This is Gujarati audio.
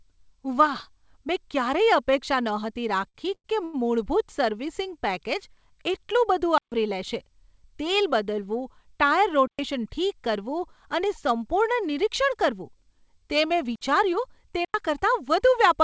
વાહ, મેં ક્યારેય અપેક્ષા નહોતી રાખી કે મૂળભૂત સર્વિસિંગ પેકેજ એટલું બધું આવરી લેશે તેલ બદલવું, ટાયર રોટેશન ઠીક કરવું અને સંપૂર્ણ નિરીક્ષણ કરવું. તે મેં વિચાર્યું તેના કરતાં વધુ વ્યાપક